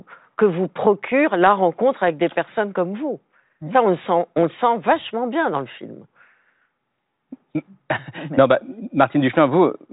que vous procure la rencontre avec des personnes comme vous. Ça, on le, sent, vachement bien dans le film. non, bah, Martine Duchemin, vous,